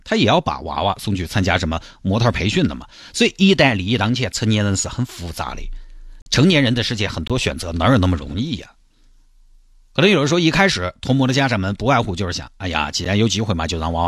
他也要把娃娃送去参加什么模特培训的嘛。所以，一旦利益当前，成年人是很复杂的。成年人的世界，很多选择哪有那么容易呀？可能有人说，一开始同模的家长们不外乎就是想，哎呀，既然有机会嘛，就让娃